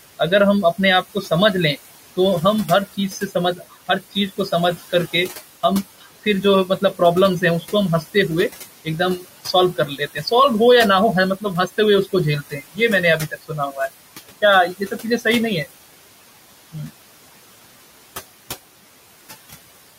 अगर हम अपने आप को समझ लें तो हम हर चीज से समझ हर चीज को समझ करके हम फिर जो मतलब प्रॉब्लम्स हैं उसको हम हंसते हुए एकदम सॉल्व कर लेते हैं सॉल्व हो या ना हो है मतलब हंसते हुए उसको झेलते हैं ये मैंने अभी तक सुना हुआ है तो क्या ये सब चीजें सही नहीं है हम्म